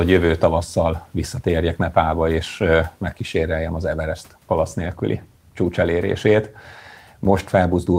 hogy jövő tavasszal visszatérjek Nepába és megkíséreljem az Everest palasz nélküli csúcs elérését. Most felbuzdulva